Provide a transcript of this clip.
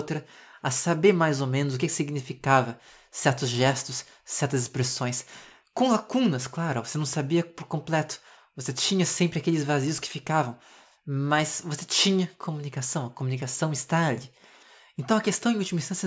outra a saber mais ou menos o que significava certos gestos, certas expressões. Com lacunas, claro, você não sabia por completo, você tinha sempre aqueles vazios que ficavam, mas você tinha comunicação, a comunicação está ali. Então a questão em última instância